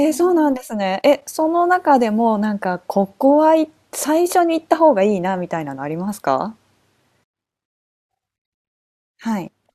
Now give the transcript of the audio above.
ーそうなんですね。え、その中でもなんかここは、い最初に行った方がいいなみたいなのありますか？はい。